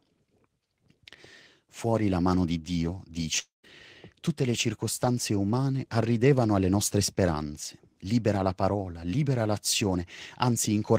Fuori la mano di Dio, dice, tutte le circostanze umane arridevano alle nostre speranze, libera la parola, libera l'azione, anzi